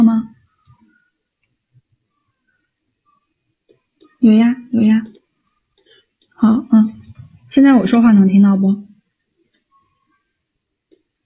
吗？有呀，有呀。好，嗯，现在我说话能听到不